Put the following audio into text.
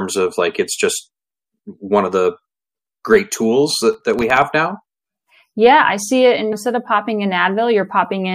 of like it's just one of the great tools that, that we have now yeah i see it instead of popping in advil you're popping